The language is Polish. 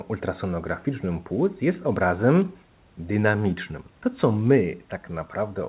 ultrasonograficznym płuc jest obrazem dynamicznym. To, co my tak naprawdę